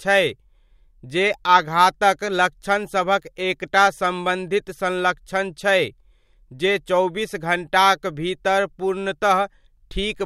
छै, जे आघातक लक्षणसभक एकटा सम्बन्धित संलक्षण छै जे चौबीस घण्टाक भीतर पूर्णतः ठीक